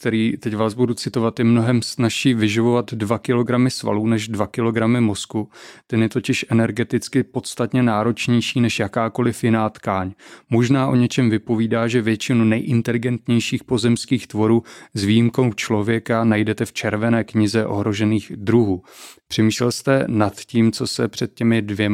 který, teď vás budu citovat, je mnohem snažší vyživovat 2 kg svalů než 2 kg mozku. Ten je totiž energeticky podstatně náročnější než jakákoliv jiná tkáň. Možná o něčem vypovídá, že většinu nejinteligentnějších pozemských tvorů s výjimkou člověka najdete v červené knize ohrožených druhů. Přemýšlel jste nad tím, co se před těmi dvěma